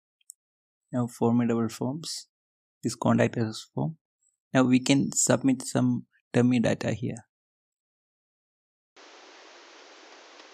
Now formidable forms this contact us form. Now we can submit some dummy data here.